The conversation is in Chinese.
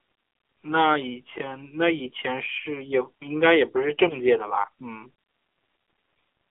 那以前那以前是也应该也不是政界的吧？嗯